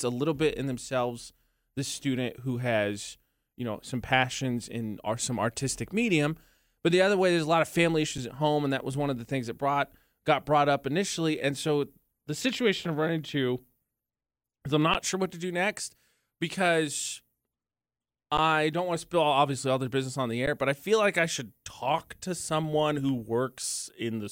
a little bit in themselves. The student who has, you know, some passions in are some artistic medium, but the other way, there's a lot of family issues at home, and that was one of the things that brought got brought up initially. And so the situation I've run into is I'm not sure what to do next because I don't want to spill obviously all their business on the air, but I feel like I should talk to someone who works in the